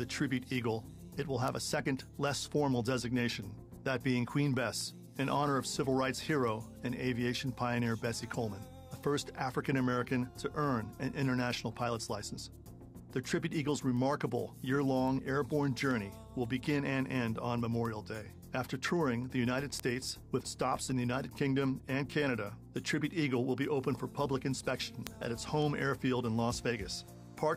Tribute Eagle, it will have a second, less formal designation, that being Queen Bess, in honor of civil rights hero and aviation pioneer Bessie Coleman, the first African American to earn an international pilot's license. The Tribute Eagle's remarkable year long airborne journey will begin and end on Memorial Day. After touring the United States with stops in the United Kingdom and Canada, the Tribute Eagle will be open for public inspection at its home airfield in Las Vegas, parked